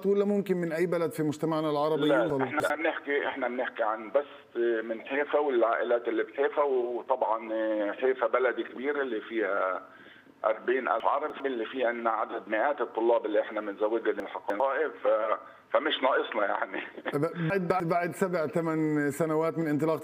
ولا ممكن من اي بلد في مجتمعنا العربي يوصل يوصلوا؟ لا احنا بنحكي احنا بنحكي عن بس من حيفا والعائلات اللي بحيفا وطبعا حيفا بلد كبير اللي فيها 40 ألف عربي اللي فيه عندنا عدد مئات الطلاب اللي احنا لهم الحقائب ف... فمش ناقصنا يعني بعد بعد سبع ثمان سنوات من انطلاقة